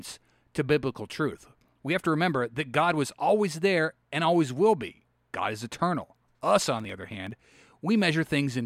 to biblical truth we have to remember that God was always there and always will be. God is eternal. Us, on the other hand, we measure things in